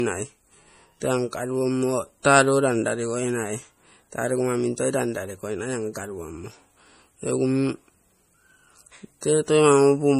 tankaluomo, talolandari wainae, tali wamwitotantale kwani wenkaliwauma tioto umgumbukwai